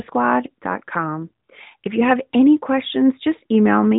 widowsquad.com. If you have any questions, just email